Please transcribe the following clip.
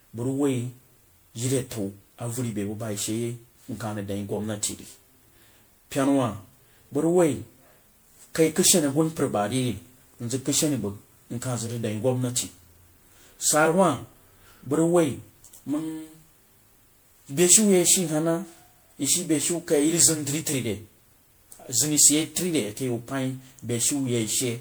bəg rig woi jiri atau aver bye bubah a yi she yai mkah rig dang yi gwabnati re pena wah bəg rig woi kai kəishani agunpəri bah ri mzəg kəishani bəg mkah zəg rig dang yi gwabnati sar wah bəg rig woi wang beshiu yi a yi shii hah na yi shi beshiu kaí yo rig zən dri tri re? Zəni sid a yai tru re? Ake yau pəin beshiu yi a yi sheh